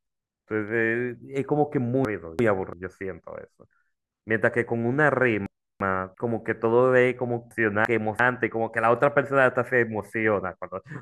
Entonces eh, es como que muy aburrido, yo siento eso. Mientras que con una rima, como que todo es como que emocionante, como que la otra persona hasta se emociona cuando